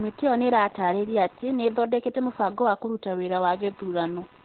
kamĩtĩ ĩyo ni ĩrataarĩria atĩ nĩ ĩthondekete mũbango wa kũruta wĩra wa gĩthurano,